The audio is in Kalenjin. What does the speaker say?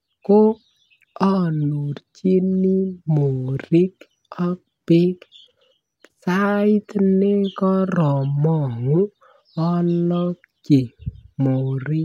anurchini morik ak bek sait nekoromongu alokyi